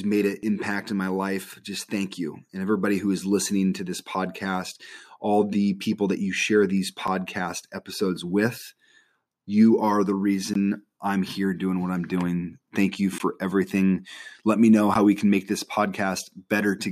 made an impact in my life just thank you and everybody who is listening to this podcast all the people that you share these podcast episodes with you are the reason I'm here doing what I'm doing thank you for everything let me know how we can make this podcast better